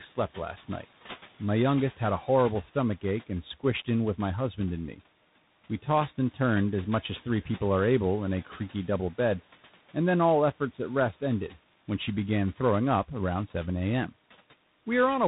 slept last night. My youngest had a horrible stomach ache and squished in with my husband and me. We tossed and turned as much as three people are able in a creaky double bed, and then all efforts at rest ended when she began throwing up around 7 a.m. We are on a